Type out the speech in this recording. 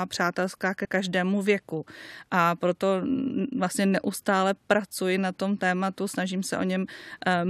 přátelská ke každému věku. A proto vlastně neustále pracuji na tom tématu, snažím se o něm eh,